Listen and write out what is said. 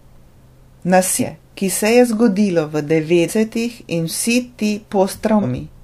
Nasilje, ki se je zgodilo v devetdesetih in vsi ti postravmatski sindromi ...